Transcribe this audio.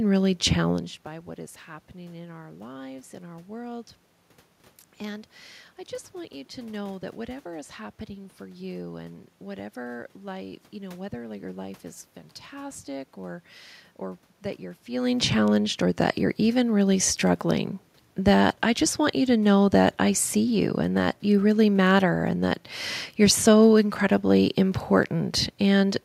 really challenged by what is happening in our lives, in our world. And I just want you to know that whatever is happening for you and whatever life, you know, whether your life is fantastic or or that you're feeling challenged or that you're even really struggling, that I just want you to know that I see you and that you really matter and that you're so incredibly important. And